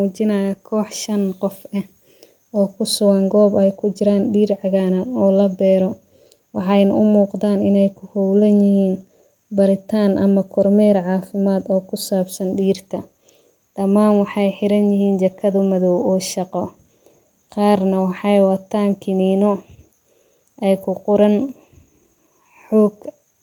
muujinayaa koox shan qof ah oo ku soowan goob ay ku jiraan dhiir cagaanan oo la beero. Waxaaynu u muuqdaan inay ku hubleyd baritaan ama kormeer caafimaad oo ku saabsan dhirta. Damaan waxay xiran yahiin jakadu madaw oo shaqo. Qaarina waxay wataan kiniino ay ku qoran xog